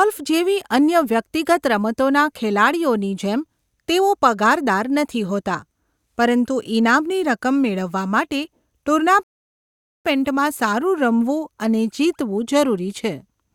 Golf જેવી અન્ય વ્યક્તિગત રમતોના ખેલાડીઓની જેમ, તેઓ પગારદાર નથી હોતાં પરંતુ ઈનામની રકમ મેળવવા માટે ટુર્નામેન્ટમાં સારું રમવું અને જીતવું જરૂરી છે.